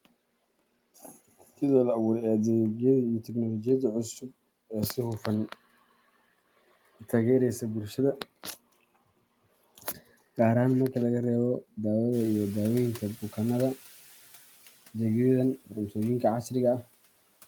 iyadoo la abuuray adeegyadii iyo tignoolajiyadii cusub ee si hufan u taageeraya bulshada, gaar ahaan marka laga reebo daawada iyo daaweynta bukaanada. Adeegyadan farsamooyinka casriga ah